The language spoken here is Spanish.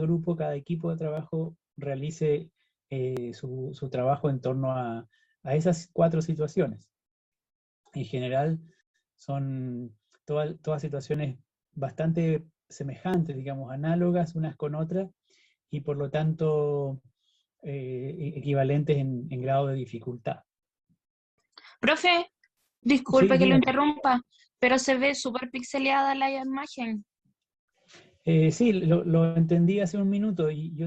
grupo, cada equipo de trabajo realice eh, su, trabajo en torno a, esas cuatro situaciones. En general son todas todas situaciones bastante semejantes, digamos, análogas unas con otras y por lo tanto eh, equivalentes en, grado de dificultad. Profe, disculpe que lo interrumpa, pero se ve súper pixeleada la imagen. Eh, sí, lo, entendí hace un minuto y yo